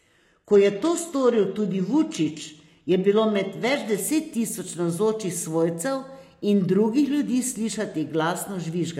Ko je to storil tudi Vučić, je bilo med več deset tisoč navzočih svojcev in drugih ljudi slišati glasno